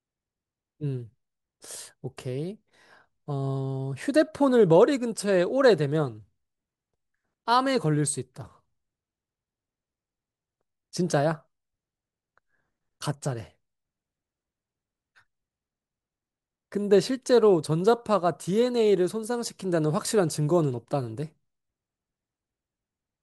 음, 오케이. 어, 휴대폰을 머리 근처에 오래 대면 암에 걸릴 수 있다. 진짜야? 가짜래. 근데 실제로 전자파가 DNA를 손상시킨다는 확실한 증거는 없다는데?